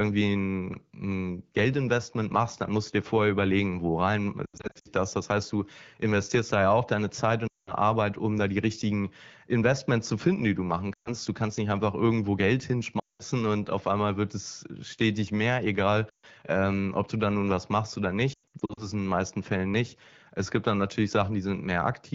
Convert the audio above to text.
irgendwie ein, ein Geldinvestment machst, dann musst du dir vorher überlegen, wo rein setze ich das. Das heißt, du investierst da ja auch deine Zeit und Arbeit, um da die richtigen Investments zu finden, die du machen kannst. Du kannst nicht einfach irgendwo Geld hinschmeißen und auf einmal wird es stetig mehr, egal ähm, ob du dann nun was machst oder nicht. So ist es in den meisten Fällen nicht. Es gibt dann natürlich Sachen, die sind mehr aktiv,